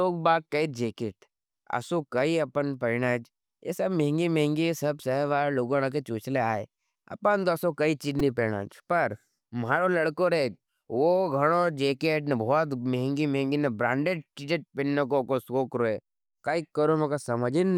लोग बात कही जेकेट, असो कही अपन पेना आज। ये सब महिंगी महिंगी, ये सब सहवार लुगण के चुछले आए, अपन दोसो कही चीज नी पेना आज। पर मारो लड़को रहे, वो घणो जेकेट न भुवत महिंगी महिंगी न ब्रांडेट चीज पेना को कोई सोक रहे, काई करो मग़ा समझेन